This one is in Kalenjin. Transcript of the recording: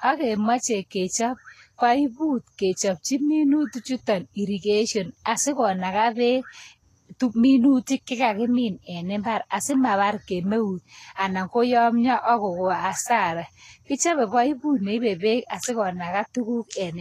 ak kemache kechap paiput ke chapchini irrigation asigonag peek tuminutik chekagimin asige bar kemeut anan ko yamya akowa hasara